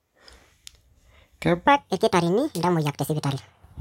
Kebak ilkitarini iltamoyiak te sipitali.